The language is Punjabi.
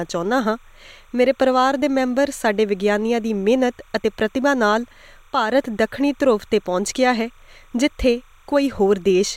ਚਾਹੁੰਦਾ ਹਾਂ। ਮੇਰੇ ਪਰਿਵਾਰ ਦੇ ਮੈਂਬਰ ਸਾਡੇ ਵਿਗਿਆਨੀਆਂ ਦੀ ਮਿਹਨਤ ਅਤੇ ਪ੍ਰਤਿਭਾ ਨਾਲ ਭਾਰਤ ਦੱਖਣੀ ਧਰੁਵ ਤੇ ਪਹੁੰਚ ਗਿਆ ਹੈ ਜਿੱਥੇ For